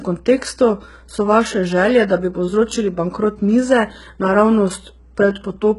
kontekstu so vaše želje, da bi povzročili bankrot mize, naravnost predpotopne.